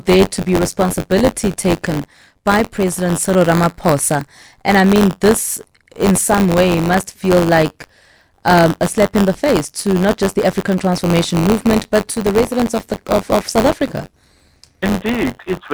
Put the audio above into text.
there to be responsibility taken by President Cyril Ramaphosa. And I mean, this in some way must feel like um, a slap in the face to not just the African transformation movement, but to the residents of, the, of, of South Africa. Indeed, it's